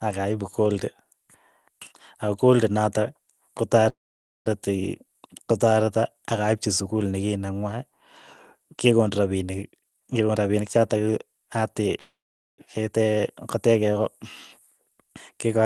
akaipu kold, ako kold natak, kotareti kotareto akaipchi sukul nekineng'wai, kekoon rapinik, ng'ekoon rapinik chotok atii etee koteke ko kekooch